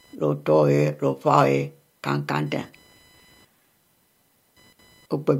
k'o otor ohieh leh obiaie ohieh kinn-kinn-nten opie